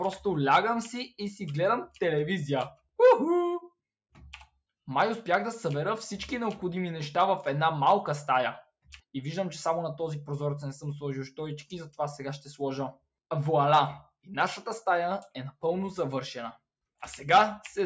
Просто лягам си и си гледам телевизия. Уху! Май успях да събера всички необходими неща в една малка стая. И виждам, че само на този прозорец не съм сложил штойчки, затова сега ще сложа. Вуаля! И нашата стая е напълно завършена. А сега се